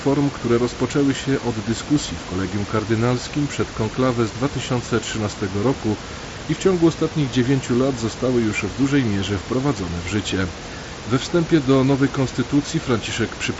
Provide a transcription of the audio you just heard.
reform, które rozpoczęły się od dyskusji w Kolegium Kardynalskim przed konklawę z 2013 roku i w ciągu ostatnich dziewięciu lat zostały już w dużej mierze wprowadzone w życie. We wstępie do nowej konstytucji Franciszek